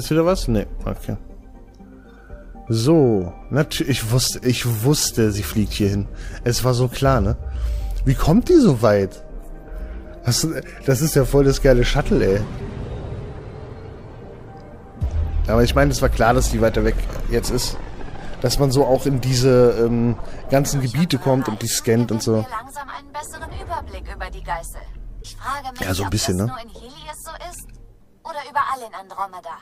jetzt wieder was? Nee, okay. So, natürlich, ich wusste, ich wusste, sie fliegt hier hin. Es war so klar, ne? Wie kommt die so weit? Das, das ist ja voll das geile Shuttle, ey. Aber ich meine, es war klar, dass die weiter weg jetzt ist. Dass man so auch in diese ähm, ganzen Gebiete kommt und die scannt und so. Mich, ja, so ein bisschen, ne? So ist, oder überall in Andromeda.